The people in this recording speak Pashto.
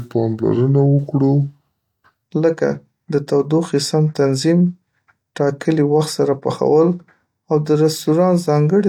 پاملرنه وکړو، لکه د تودوخې سم تنظیم، ټاکلي وخت سره پخول او د رستورانت ځانګړي